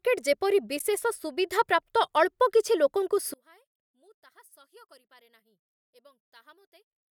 market ଯେପରି ବିଶେଷ ସୁବିଧାପ୍ରାପ୍ତ ଅଳ୍ପ କିଛି ଲୋକଙ୍କୁ ସୁହାଏ, ମୁଁ ତାହା ସହ୍ୟ କରିପାରେ ନାହିଁ ଏବଂ ତାହା ମୋତେ